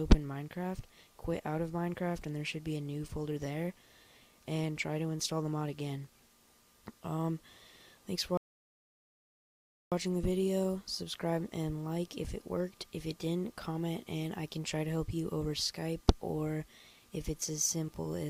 reopen Minecraft, quit out of Minecraft and there should be a new folder there and try to install the mod again. Um, thanks for watching the video, subscribe and like if it worked, if it didn't, comment and I can try to help you over Skype or if it's as simple